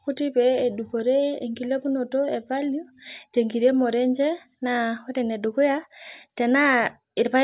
kuti pee edupore ekilepunoto ee value tekiremore enche naa ore ene dukuyaa, naa tenaairpaek